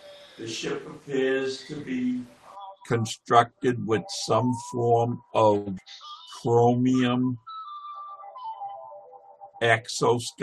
The ship appeared to be constructed with some form of chromium exoskeleton.